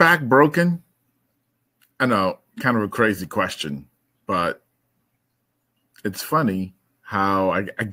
back broken? I know, kind of a crazy question, but it's funny how I, I